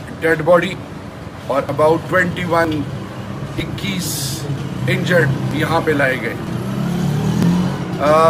dead body और about twenty one इक्कीस injured यहाँ पे लाए गए